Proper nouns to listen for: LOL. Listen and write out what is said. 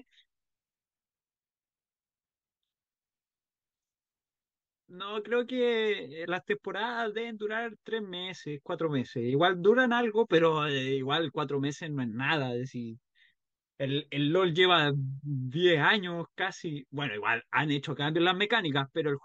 No, creo que eh, las temporadas deben durar tres meses, cuatro meses. Igual duran algo, pero eh, igual cuatro meses no es nada. Es decir, el, el LOL lleva 10 años casi. Bueno, igual han hecho cambios en las mecánicas, pero el